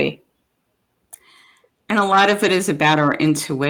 And a lot of it is about our intuition.